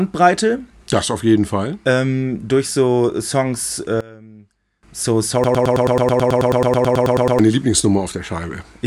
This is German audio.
Bandbreite. Das auf jeden Fall. Ähm, durch so Songs. Ähm, so Sorry meine Lieblingsnummer auf der Scheibe.